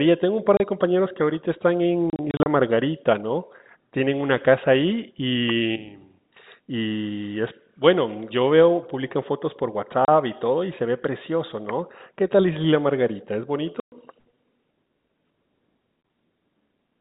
Tengo un par de compañeros que ahorita están en Isla Margarita, ¿no? Tienen una casa ahí y, y es, bueno, yo veo, publican fotos por WhatsApp y todo y se ve precioso, ¿no? ¿Qué tal Isla Margarita? ¿Es bonito?